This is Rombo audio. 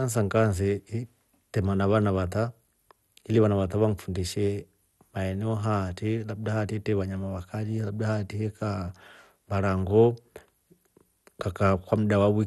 Kwansa nganse itema na vana vata ili vana vata vang' fundishe maeneo haatri labda haatri kwetre vanyama vakali, labda haatri ekaa varaango, nkakaa kwa mda wa wiki